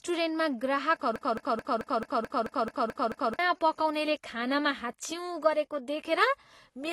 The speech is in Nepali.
रेस्टुरेन्टमा ग्राहकहरूसम्म पकाउनेले खानामा हाच्छिउँ गरेको देखेर